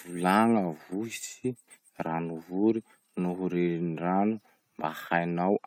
Mivolagna vohitsy, ranovory, noho renirano mba hainao